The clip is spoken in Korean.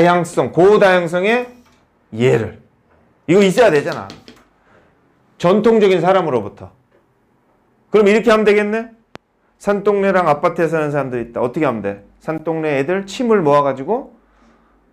다양성, 고다양성의 예를. 이거 있어야 되잖아. 전통적인 사람으로부터. 그럼 이렇게 하면 되겠네? 산동네랑 아파트에 사는 사람들 있다. 어떻게 하면 돼? 산동네 애들 침을 모아가지고